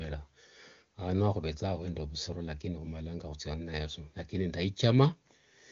Ao niwakhuvwthqbga nikhuli nende vusiro lakini khumalanga khuthia inaoyo be vilai. Ndaichama